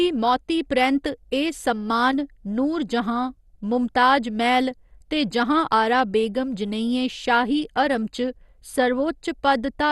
मौती परैंत्त, एह् सम्मान नूरजहाँ, मुमताज महल ते जहाँआरा बेगम जनेहियें शाही हरम च सर्वोच्च पद